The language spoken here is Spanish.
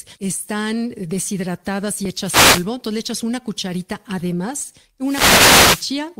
están deshidratadas y hechas polvo. Entonces le echas una cucharita además, una cucharada de chía,